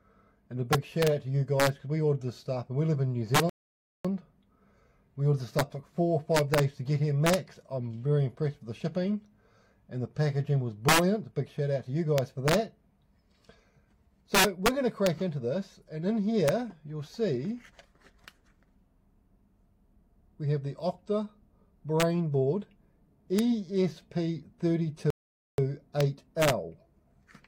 And a big shout out to you guys because we ordered this stuff and we live in New Zealand. We ordered this stuff, took four or five days to get here max. I'm very impressed with the shipping and the packaging was brilliant. Big shout out to you guys for that. So we're going to crack into this, and in here you'll see we have the Octa Brain Board ESP32-8L.